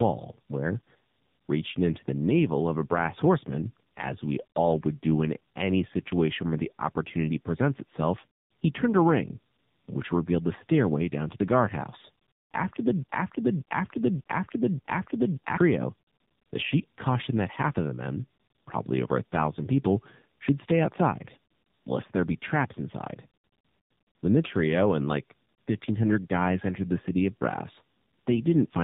wall, where, reaching into the navel of a brass horseman, as we all would do in any situation where the opportunity presents itself, he turned a ring, which revealed the stairway down to the guardhouse. After the doors trio, the sheik cautioned that half of the men, probably over a thousand people, should stay outside, lest there be traps inside. When the trio and like 1,500 guys entered the city of brass, they didn't find